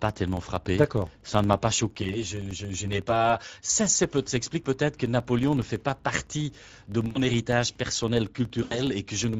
pas tellement frappé. D'accord. Ça ne m'a pas choqué. Je, je, n'ai pas. Ça, ça peut, s'explique peut-être que Napoléon ne fait pas partie de mon héritage personnel culturel et que je ne